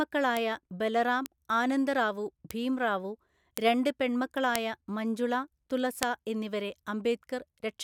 ആൺമക്കളായ ബലറാം, ആനന്ദറാവു, ഭീംറാവു, രണ്ട് പെൺമക്കളായ മഞ്ജുള, തുളസ എന്നിവരെ അംബേദ്കർ